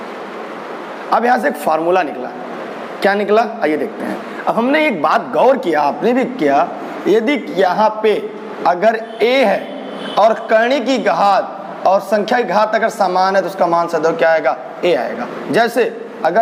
अब यहाँ से एक फार्मूला निकला क्या निकला आइए देखते हैं अब हमने एक बात गौर किया आपने भी किया यदि यहाँ पे अगर ए है और कर्णी की घात और संख्या की घात अगर समान है तो उसका मान सदैव क्या आएगा ए आएगा जैसे अगर